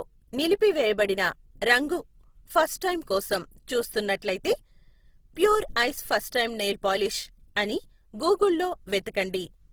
నిలిపివేయబడిన రంగు first time కోసం చూస్తున్నట్లయితే, pure ice first time nail polish అని గూగుల్లో వెతకండి.